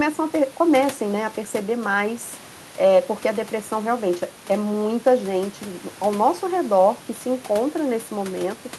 começam a per- comecem, né, a perceber mais, é, porque a depressão realmente é muita gente ao nosso redor que se encontra nesse momento